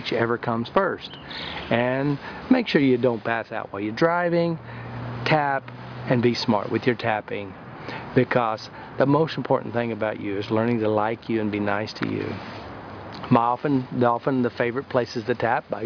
whichever comes first. And make sure you don't pass out while you're driving tap and be smart with your tapping because the most important thing about you is learning to like you and be nice to you. My often, the often the favorite places to tap,